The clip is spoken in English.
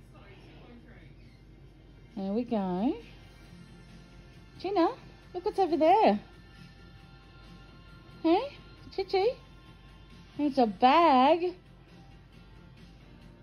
There we go. Gina, look what's over there. Hey, Chichi. It's a bag.